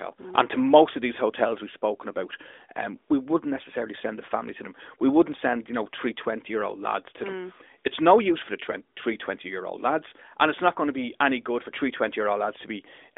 mm. and to most of these hotels we've spoken about. Um, we wouldn't necessarily send a family to them. We wouldn't send, you know, three 20 year old lads to them. Mm. It's no use for the tre- three 20 year old lads, and it's not going to be any good for three 20 year old lads to be